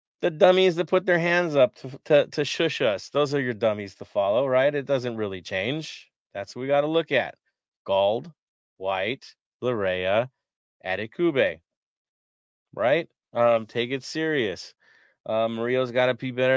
the dummies that put their hands up to, to, to shush us. Those are your dummies to follow, right? It doesn't really change. That's what we got to look at. Gauld, White, Laryea, Adekugbe, right? Um, take it serious. Um, mario has got to be better